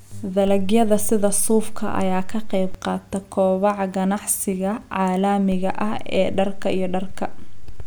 Dalagyada sida suufka ayaa ka qaybqaata kobaca ganacsiga caalamiga ah ee dharka iyo dharka.